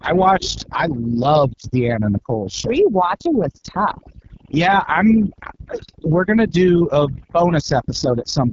I watched. I loved the Anna Nicole show. Rewatching was tough. Yeah, I'm. Uh, we're gonna do a bonus episode at some